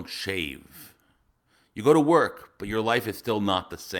shave you go to work but your life is still not the